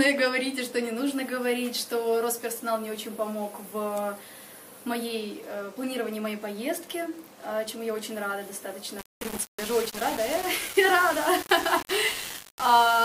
говорить и что не нужно говорить, что Росперсонал мне очень помог в моей э, планировании моей поездки, чему я очень рада достаточно, в принципе, даже очень рада, э, рада. А,